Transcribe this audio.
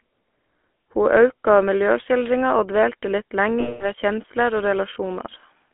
Ho auka miljøskildringa og dvelte litt lenger ved kjensler og relasjonar.